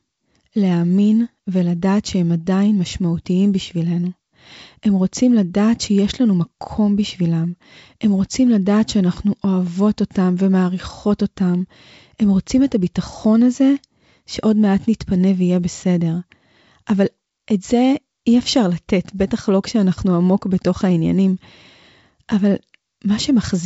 להאמין ולדעת שהם עדיין משמעותיים בשבילנו. הם רוצים לדעת שיש לנו מקום בשבילם. הם רוצים לדעת שאנחנו אוהבות אותם ומעריכות אותם. הם רוצים את הביטחון הזה שעוד מעט נתפנה ויהיה בסדר. אבל את זה אי אפשר לתת, בטח לא כשאנחנו עמוק בתוך העניינים. אבל מה שמחזיק